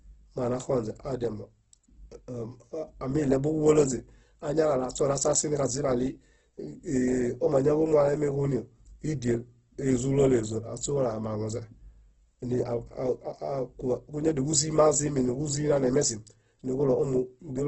maanaxonźe aadiamo. Ámiɭeboġuḃolaźe añalala aśoo naśasiniġaźiġaɭii i- ii- ámañaġomu álemeġonio, íidiel ézulalezol áśeulu úlu amaŋuźe. Ni- aw- aw- kúñadianuġuzii mazimi, núġuzii mianemezim, nuġuɭo ómu